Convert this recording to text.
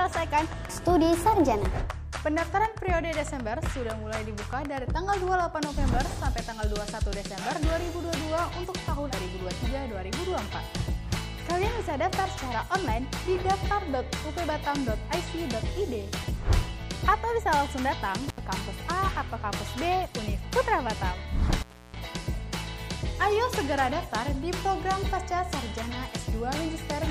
menyelesaikan studi sarjana. Pendaftaran periode Desember sudah mulai dibuka dari tanggal 28 November sampai tanggal 21 Desember 2022 untuk tahun 2023-2024. Kalian bisa daftar secara online di daftar.upbatam.ic.id atau bisa langsung datang kampus A atau kampus B Univ Putra Batam. Ayo segera daftar di program Pasca Sarjana S2 Magister